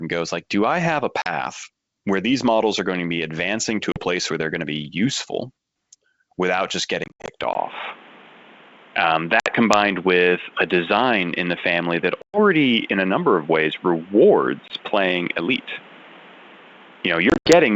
and goes like, do I have a path where these models are going to be advancing to place where they're going to be useful without just getting picked off? Um, that combined with a design in the family that already, in a number of ways, rewards playing elite you know, you're getting